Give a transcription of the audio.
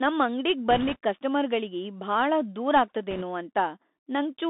ನಮ್‌ ಅಂಗ್ಡಿಗ್‌ ಬರ್ಲಿಕ್ ಕಸ್ಟಮರ್‌ಗಳಿಗೆ‌ ಭಾಳ ದೂರ್‌ ಆಗ್ತದೇನೋ ಅಂತ ನಂಗ್